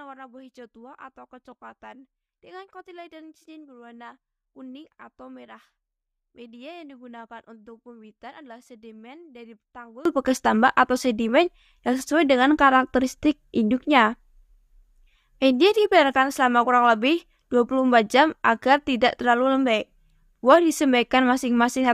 warna buah hijau tua atau kecoklatan dengan kotilai dan cincin berwarna kuning atau merah. Media yang digunakan untuk pembibitan adalah sedimen dari tanggul bekas tambak atau sedimen yang sesuai dengan karakteristik induknya. Media dibiarkan selama kurang lebih 24 jam agar tidak terlalu lembek. Buah disemaikan masing-masing